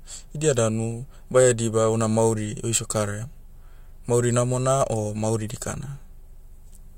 Idia danu, baiediba una mauri, oise okaraiam. Mauri namona o mauri dikana.